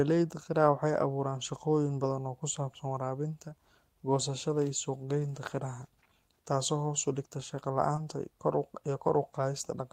beeralayda qiraha waxay abuuraan shaqooyin badan oo ku saabsan waraabinta, goosashada, iyo suuq-geynta qiraha, taasoo hoos u dhigta shaqo la’aanta iyo kor u qaadista